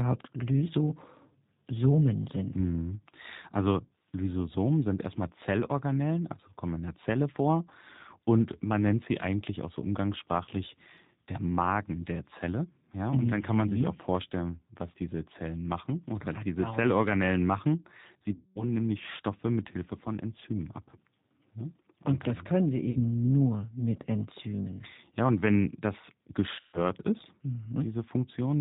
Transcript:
überhaupt Lysosomen sind. Mhm. Also Lysosomen sind erstmal Zellorganellen, also kommen in der Zelle vor. Und man nennt sie eigentlich auch so umgangssprachlich der Magen der Zelle. Ja, und mhm. dann kann man sich mhm. auch vorstellen, was diese Zellen machen oder Verdammt. diese Zellorganellen machen. Sie nämlich Stoffe mit Hilfe von Enzymen ab. Ja? Und das können sie eben nur mit Enzymen. Ja, und wenn das gestört ist, mhm. diese Funktion,